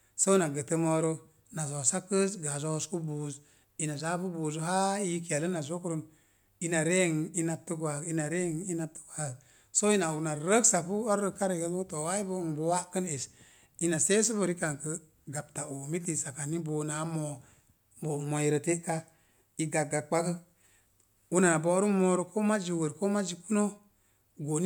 soo na gətə mo̱o̱rə, na zo̱o̱sa kə'əz, gə a zo̱o̱sku buuz. Ina zaap buuzə haa i yika ya ləna zokrən. Ina ree an i naptək waag, ina ree an i naptək waag so ina og na reksapu ar rekarə gə inge to, wa'ai boo nn bo wa'kon es. ina seesubo rikan gə sapta oomiti sakani boo naa moo. Bo og moo iirə te'ka i gakp gakkpakək. Una na bo̱'rum mo̱o̱rə koo mazzi wərk koo mazzi kuno, goo